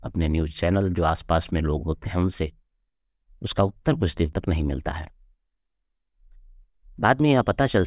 अपने news channel जो आसपास में लोग होते हैं उनसे उसका उत्तर कुछ देर तक नहीं मिलता है बाद में यह पता चलता